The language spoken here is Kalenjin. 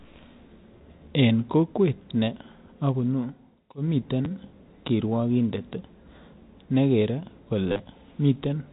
En kokwet en obunuu ko miten kirwokindet ne kere kolee miten